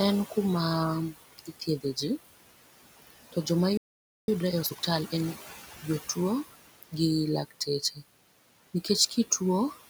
en kuma ithiedhe ji to jo ma uyudore e osiptal gin jotuo gi lakteche nikech ki ituo